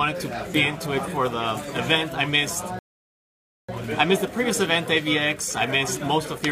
wanted to be into it for the event. I missed I missed the previous event, AVX. I missed most of Fear